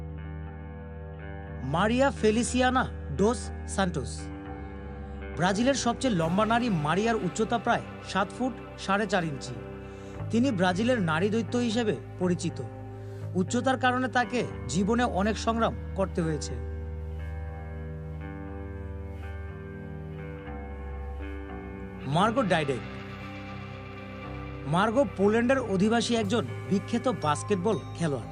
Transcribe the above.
মারিয়া ফেলিসিয়ানা dose সান্টোস ব্রাজিলের সবচেয়ে লম্বা নারী মারিয়ার উচ্চতা প্রায় সাত ফুট সাড়ে চার ইঞ্চি তিনি ব্রাজিলের নারী দৈত্য হিসেবে পরিচিত উচ্চতার কারণে তাকে জীবনে অনেক সংগ্রাম করতে হয়েছে মার্গো ডাইডেক মার্গো পোল্যান্ডের অধিবাসী একজন বিখ্যাত বাস্কেটবল খেলোয়াড়